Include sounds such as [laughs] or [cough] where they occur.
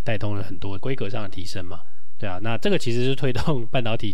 带动了很多规格上的提升嘛。对啊，那这个其实是推动 [laughs] 半导体